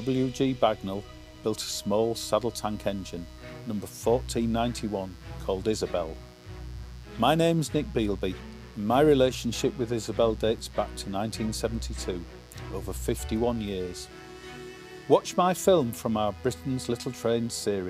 W.G. Bagnall built a small saddle tank engine, number 1491, called Isabel. My name's Nick Beilby, and my relationship with Isabel dates back to 1972, over 51 years. Watch my film from our Britain's Little Trains series,